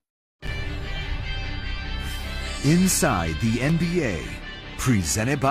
Inside the NBA, presented